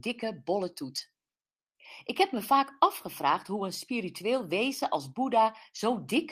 dikke bolle toet. Ik heb me vaak afgevraagd hoe een spiritueel wezen als Boeddha zo dik